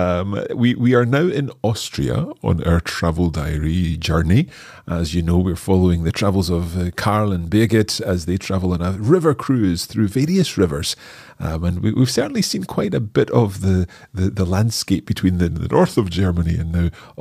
Um, we, we are now in Austria on our travel diary journey. As you know, we're following the travels of uh, and Birgit as they travel on a river cruise through various rivers. Um, and we, have certainly seen quite a bit of the, the, the landscape between the, the north of Germany and now